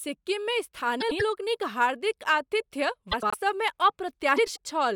सिक्किममे स्थानीय लोकनिक हार्दिक आतिथ्य वास्तवमे अप्रत्याशित छल।